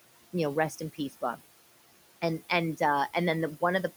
you know, rest in peace, Bob. And and uh, and then the, one of the